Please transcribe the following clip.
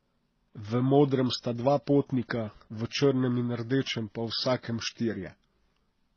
V modrem sta dva potnika, v črnem in rdečem pa v vsakem štirje.